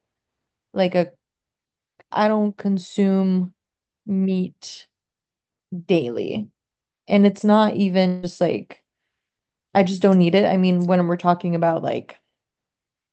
like a I don't consume meat daily. And it's not even just like I just don't need it. I mean, when we're talking about like